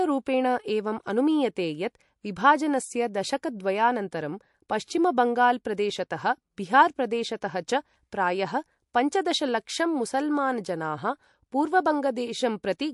स्थूलरूपेण एवम् अनुमीयते यत् विभाजनस्य दशकद्वयानन्तरं पश्चिम बङ्गाल् प्रदेशतः बिहार प्रदेशतः च प्रायः पञ्चदश लक्षं मुसलमान् जनाः पूर्वबङ्गदेशं प्रति